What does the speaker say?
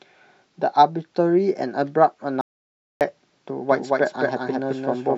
the arbitrary and abrupt announcement led to widespread unhappiness from both